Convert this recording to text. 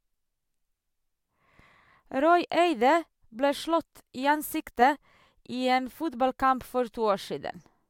Roy Eide ble slått i ansiktet i en fotballkamp for to år siden.